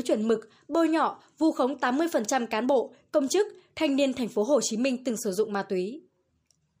chuẩn mực, bôi nhọ, vu khống 80% cán bộ, công chức, thanh niên thành phố Hồ Chí Minh từng sử dụng ma túy.